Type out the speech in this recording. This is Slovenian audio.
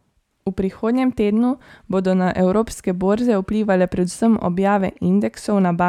V prihodnjem tednu bodo na evropske borze vplivale predvsem objave indeksov